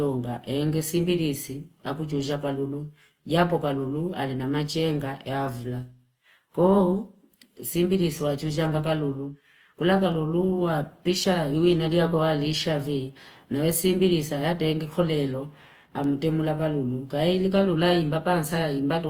narionga, enge simbilisi akuchuja kalulu. Japo kalulu alinamachenga eavla. Kuu simbilisi wachuja nga kalulu. Kula kalulu wapisha yui nadiya kwa alisha vii. Nawe simbilisa hata enge kolelo amutemula kalulu. Kaa elika lulai mbapa ansari mbatu